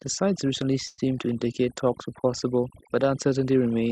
the sides recently seemed to indicate talks were possible but the uncertainty remains